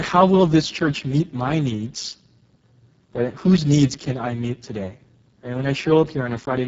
how will this church meet my needs, but whose needs can I meet today? Right? When I show up here on a Friday